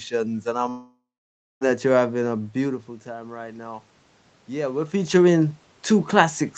Solutions, and I'm that you're having a beautiful time right now. Yeah, we're featuring two classics